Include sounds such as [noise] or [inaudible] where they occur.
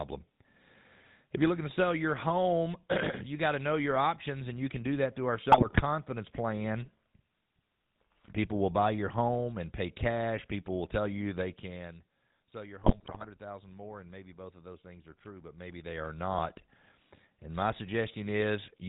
problem. If you're looking to sell your home, [clears throat] you got to know your options, and you can do that through our seller confidence plan. People will buy your home and pay cash. People will tell you they can sell your home for 100,000 more and maybe both of those things are true, but maybe they are not. And my suggestion is you